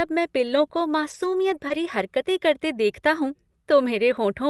मैं पिल्लों को मासूमियत भरी हरकतें करते देखता हूँ तो मेरे होठों